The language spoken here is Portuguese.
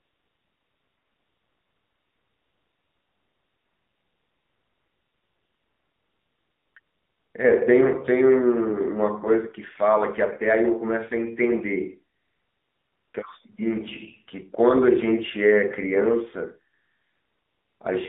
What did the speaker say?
É, tem, um- tem um- uma coisa que fala que até aí eu começo a entender, que é o seguinte, que quando a gente é criança, a